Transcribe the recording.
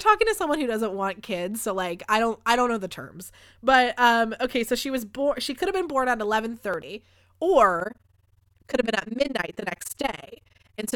talking to someone who doesn't want kids, so like I don't I don't know the terms. But um okay, so she was born she could have been born at 11:30 or could have been at midnight the next day. And so